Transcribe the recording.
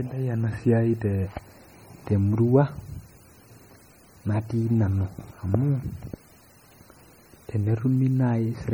Kaisaidia ena siai temurua natii nanu amu tenetumi